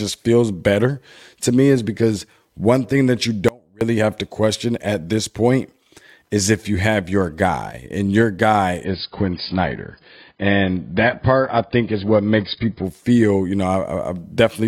just feels better to me is because one thing that you don't really have to question at this point is if you have your guy, and your guy is Quin Snyder. And that part, I think, is what makes people feel. You know, I, have definitely